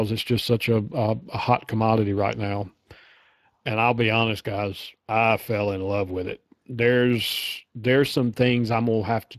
it's just such a, a, a hot commodity right now and I'll be honest guys I fell in love with it there's there's some things I'm gonna have to